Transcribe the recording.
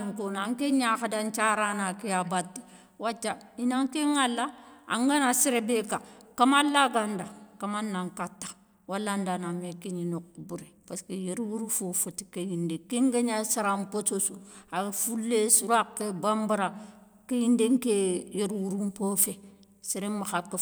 nkono anké gnakhada nthiarana ké ya baté wathia, ina nké ŋala angana séré bé ka kama laganda, kama nankata wala ndana mé kigna nokhou bouré paski yérouwourou foféti kéyindé kéngagnasara nposso sou, awa foulé sourakhé banbara, kéyindé nké yérouwourou npofé, séré makha